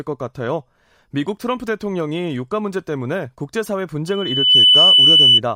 것 같아요. 미국 트럼프 대통령이 유가 문제 때문에 국제사회 분쟁을 일으킬까 우려됩니다.